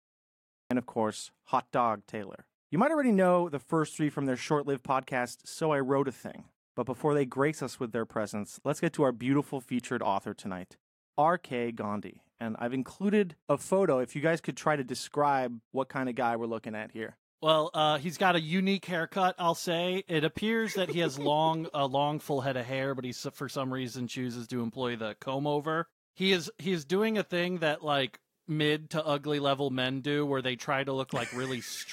and of course, Hot Dog Taylor. You might already know the first three from their short lived podcast, So I Wrote a Thing. But before they grace us with their presence, let's get to our beautiful featured author tonight, R.K. Gandhi. And I've included a photo if you guys could try to describe what kind of guy we're looking at here. Well, uh, he's got a unique haircut, I'll say. It appears that he has long, a long full head of hair, but he for some reason chooses to employ the comb over he is he is doing a thing that like mid to ugly level men do where they try to look like really